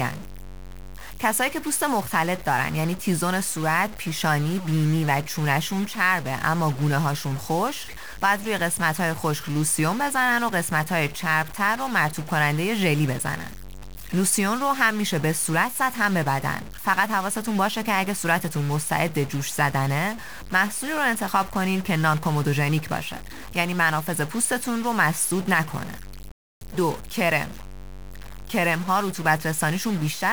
هن. کسایی که پوست مختلط دارن یعنی تیزون صورت، پیشانی، بینی و چونشون چربه اما گونه هاشون خشک باید روی قسمت های خشک لوسیون بزنن و قسمت های چربتر رو مرتوب کننده ژلی بزنن. لوسیون رو هم میشه به صورت زد هم به بدن. فقط حواستون باشه که اگه صورتتون مستعد جوش زدنه، محصولی رو انتخاب کنین که نان باشه. یعنی منافذ پوستتون رو مسدود نکنه. دو کرم کرم ها رطوبت رسانیشون بیشتر